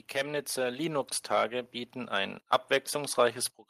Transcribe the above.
Chemnitzer Linux-Tage bieten ein abwechslungsreiches Programm